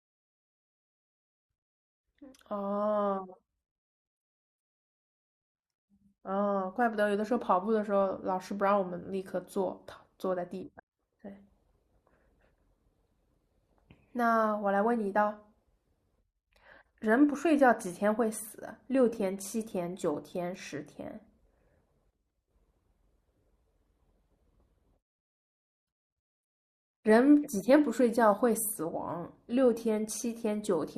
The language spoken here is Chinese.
哦哦，怪不得有的时候跑步的时候，老师不让我们立刻坐坐在地上。对，那我来问你一道，人不睡觉几天会死？六天、七天、九天、十天。人几天不睡觉会死亡？六天、七天、九天、